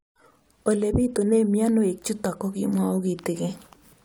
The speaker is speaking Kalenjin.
Ole pitune mionwek chutok ko kimwau kitig'�n